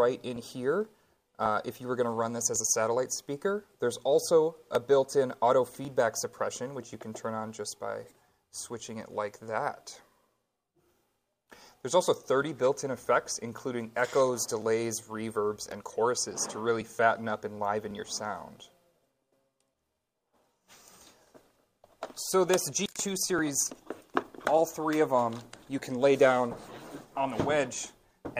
right in here uh, if you were going to run this as a satellite speaker. There's also a built-in auto feedback suppression, which you can turn on just by switching it like that. There's also 30 built-in effects, including echoes, delays, reverbs, and choruses to really fatten up and liven your sound. So this G2 series, all three of them, you can lay down on the wedge